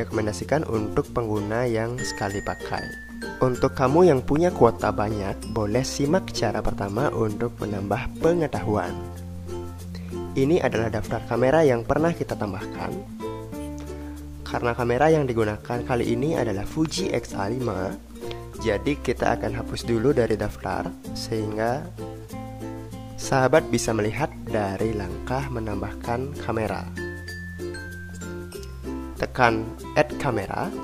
Direkomendasikan untuk pengguna yang sekali pakai. Untuk kamu yang punya kuota banyak, boleh simak cara pertama untuk menambah pengetahuan. Ini adalah daftar kamera yang pernah kita tambahkan. Karena kamera yang digunakan kali ini adalah Fuji X5, jadi kita akan hapus dulu dari daftar sehingga sahabat bisa melihat dari langkah menambahkan kamera. Tekan add kamera,